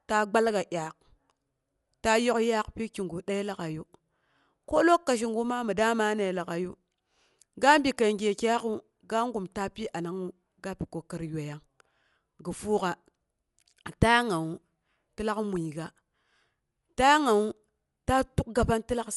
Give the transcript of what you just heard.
ta gbalga dyaak, ta yok yiiyaak pyi kigu dəi lag'aiyu. Ko lokaci gu ma mi daa maanəi lag'aiyu, ga bi kəi gye kyaak'u, ga gumta pyi anangngu gapi kokari ywaiyong gi fuuk'a, ta ngawu ti lak muiga, ta ngawu ta tukga pang tilak